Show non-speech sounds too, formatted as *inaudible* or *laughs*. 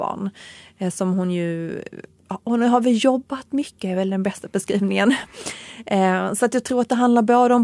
barn eh, som hon ju och nu har vi jobbat mycket är väl den bästa beskrivningen. *laughs* Eh, så att jag tror att det handlar både om